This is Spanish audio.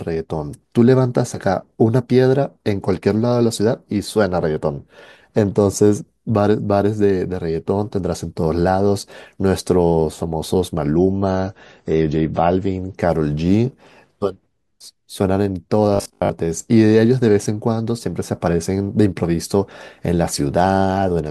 reggaetón. Tú levantas acá una piedra en cualquier lado de la ciudad y suena reggaetón. Entonces, bares, bares de, de reggaetón tendrás en todos lados, nuestros famosos Maluma, eh, J Balvin, Karol G. Suenan en todas partes y de ellos de vez en cuando siempre se aparecen de improviso en la ciudad o en